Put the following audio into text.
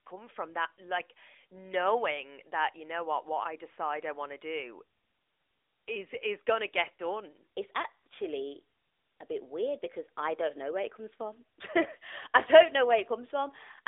come from that like knowing that you know what what i decide i want to do is is going to get done it's actually a bit weird because I don't know where it comes from. I don't know where it comes from.